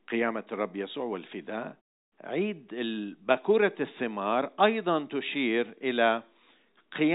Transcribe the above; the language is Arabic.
قيامة الرب يسوع والفداء عيد باكورة الثمار أيضا تشير إلى